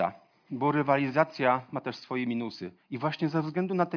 bo rywalizacja ma też swoje minusy. I właśnie ze względu na te